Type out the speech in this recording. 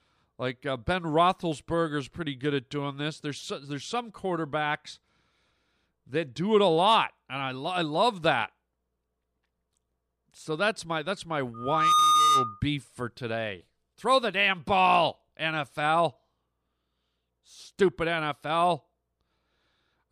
like uh, Ben is pretty good at doing this. There's there's some quarterbacks that do it a lot, and I lo- I love that. So that's my that's my whiny little beef for today. Throw the damn ball, NFL. Stupid NFL.